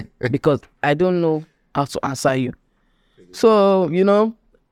because I don't know how to answer you. So, you know,